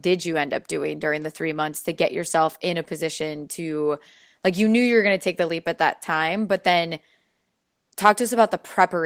did you end up doing during the 3 months to get yourself in a position to like you knew you were going to take the leap at that time but then talk to us about the preparation